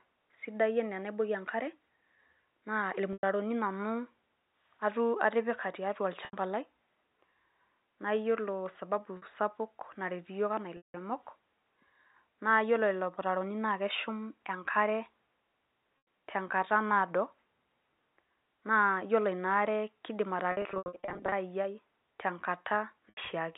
irmutaroni atipika sidai nanu atipika atua olchamba lai , nayiolo sababu sapuk naret iyiok enaa ilairemok , naa iyiolo lelo mutaroni naa keshum engare tenkata naado naa iyiolo ina are naa kidim atereto edaa ai tengata naishakino.